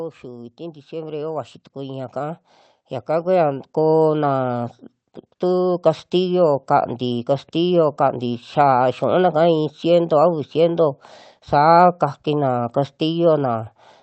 uxiuvi'ti diciembre'yo vaxi tuku i'i ñaka, yaka kua ko'ona tu castillo kaanti castillo, kanti xia yu'unaka a i'i ciento a uvi ciento saa kakinaa, castillo'na